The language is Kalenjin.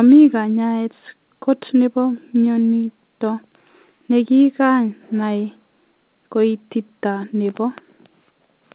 Mamii kanyaet kot nepo mionito nekikanai koititaa nepo.